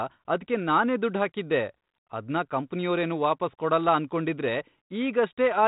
ಅದ್ಕೆ ನಾನೇ ದುಡ್ ಹಾಕಿದ್ದೆ, ಅದ್ನ ಕಂಪ್ನಿಯೋರೇನು ವಾಪಸ್ ಕೊಡಲ್ಲ ಅನ್ಕೊಂಡಿದ್ರೆ ಈಗಷ್ಟೇ ಆ